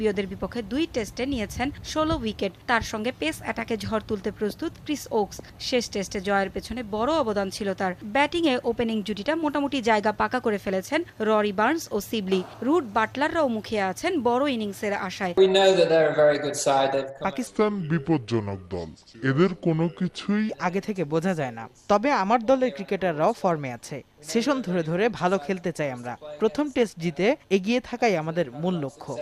ক্যারিবীয়দের বিপক্ষে দুই টেস্টে নিয়েছেন ষোলো উইকেট তার সঙ্গে পেস অ্যাটাকে ঝড় তুলতে প্রস্তুত ক্রিস ওক্স শেষ টেস্টে জয়ের পেছনে বড় অবদান ছিল তার ব্যাটিংয়ে ওপেনিং জুটিটা মোটামুটি জায়গা পাকা করে ফেলেছেন ররি বার্নস ও সিবলি রুট বাটলাররাও মুখিয়ে আছেন বড় ইনিংসের আশায় পাকিস্তান বিপজ্জনক দল এদের কোনো কিছুই আগে থেকে বোঝা যায় না তবে আমার দলের ক্রিকেটাররাও ফর্মে আছে সেশন ধরে ধরে ভালো খেলতে চাই আমরা প্রথম টেস্ট জিতে এগিয়ে থাকাই আমাদের মূল লক্ষ্য